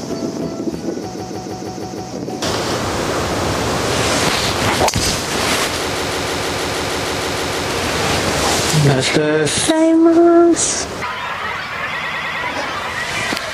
ナイいます。